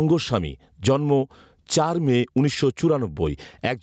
রঙ্গস্বামী জন্ম চার মে উনিশশো চুরানব্বই